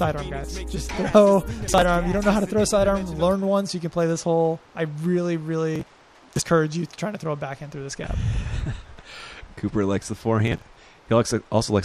sidearm, guys. Just throw a sidearm. You don't know how to throw a sidearm, learn one so you can play this hole. I really, really discourage you trying to throw a backhand through this gap. Cooper likes the forehand. He likes to, also likes